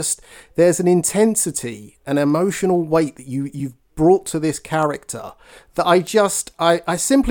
just there's an intensity an emotional weight that you you've brought to this character that i just i i simply